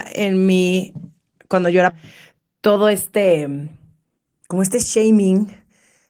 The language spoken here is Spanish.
en mi, cuando yo era todo este, como este shaming